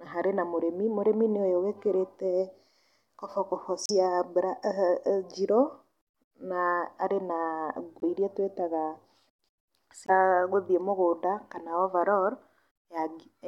na harĩ na mũrĩmi mũrĩmi nĩ ũyũ wĩkĩrĩte kobokobo cia njirũ, na arĩ na nguo iria twĩtaga cia gũthiĩ mũgũnda kana overall